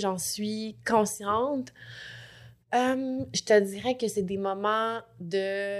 j'en suis consciente, euh, je te dirais que c'est des moments de.